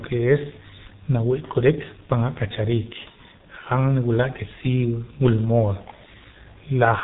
ke es nawii' kurik pan ak'achariik han niwila' ke si wila mood la